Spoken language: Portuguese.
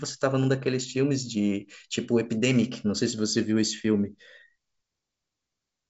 você estava num daqueles filmes de, tipo, Epidemic, não sei se você viu esse filme.